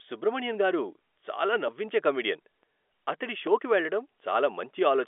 సుబ్రమణియన్ గారు చాలా నవ్వించే కమెడియన్. అతడి షోకి వెళ్లడం చాలా మంచి ఆలోచన,